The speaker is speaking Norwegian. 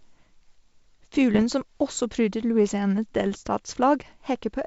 Fuglen, som også pryder Louisianas delstatsflagg, hekker på